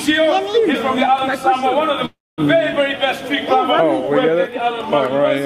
Seal. He's from the island Samoa, one of the very, very best street club oh, we where the oh,